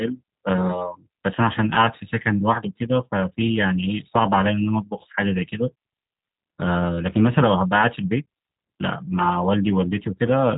آه، بس انا عشان قاعد في سكن لوحدي وكده ففي يعني ايه صعب عليا ان انا اطبخ حاجه زي كده آه لكن مثلا لو هبقى قاعد في البيت لا مع والدي ووالدتي وكده